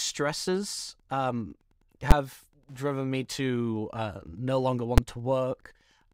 stresses um, have driven me to uh, no longer want to work,